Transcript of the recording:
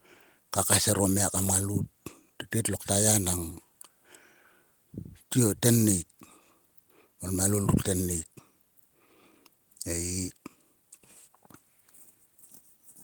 Tete tlokta ya enang tennik. Ngolmialol ruk tennik ei.